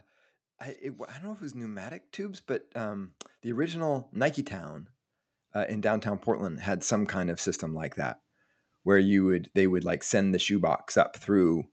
I it, I don't know if it was pneumatic tubes, but um, the original Niketown uh, in downtown Portland had some kind of system like that, where you would they would like send the shoebox up through